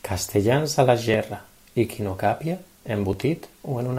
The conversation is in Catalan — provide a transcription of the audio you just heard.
Castellans a la gerra, i qui no càpia, embotit, o en